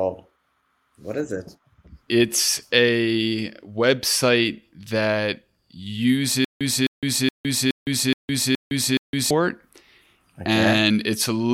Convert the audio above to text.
all. What is it? It's a website that uses Beatport. Okay. And it's a